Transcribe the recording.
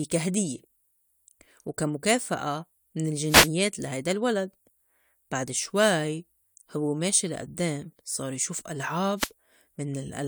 كهديّة وكا مُكافئة من الجنيّات لهيدا الولد، بعد شوي هوّ وماشي لقدّام صار يشوف ألعاب من